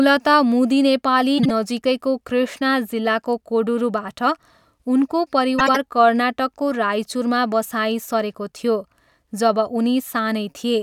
मूलतः मुदिनेपाली नजिकैको कृष्णा जिल्लाको कोडुरूबाट, उनको परिवार कर्नाटकको रायचुरमा बसाइँ सरेको थियो जब उनी सानै थिए।